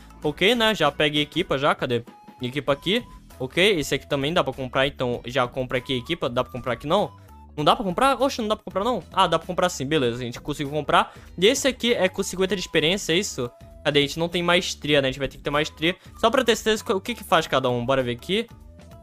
ok, né? Já pega equipa, já. Cadê? Equipa aqui, ok. Esse aqui também dá pra comprar, então já compra aqui equipa. Dá pra comprar aqui não? Não dá pra comprar? Oxe, não dá pra comprar não? Ah, dá pra comprar sim, beleza, a gente conseguiu comprar. E esse aqui é com 50 de experiência, é isso? Cadê? A gente não tem maestria, né? A gente vai ter que ter maestria. Só pra ter certeza o que que faz cada um. Bora ver aqui.